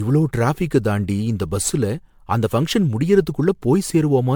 இவ்ளோ டிராஃபிக்க தாண்டி இந்த பஸ்ஸுல அந்த ஃபங்க்ஷன் முடியறதுக்குள்ள போய் சேருவோமானு